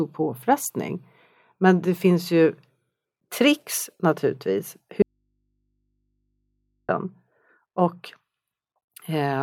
påfrestning. Men det finns ju tricks naturligtvis hur perioden. Och, eh,